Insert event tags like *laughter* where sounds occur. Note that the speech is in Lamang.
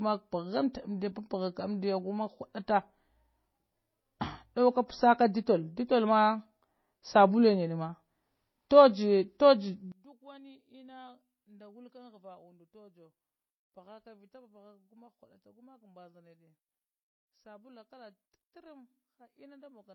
gumaka huddata *noise* dauka pasaka detol, detol ma sabulunede ma towojo towojo duk wani enna nda wulki anhava umɗu tojowo pahaka vita pahaka gumaka hudata gumaka mbasa ndanede sabulu kala turum ha inna sa mugoka